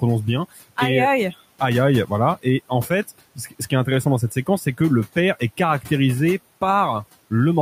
reprononce bien. Ayoy. Ayoy, voilà. Et en fait, ce qui est intéressant dans cette séquence, c'est que le père est caractérisé par le